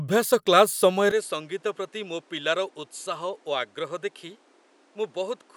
ଅଭ୍ୟାସ କ୍ଲାସ୍ ସମୟରେ ସଙ୍ଗୀତ ପ୍ରତି ମୋ ପିଲାର ଉତ୍ସାହ ଓ ଆଗ୍ରହ ଦେଖି ମୁଁ ବହୁତ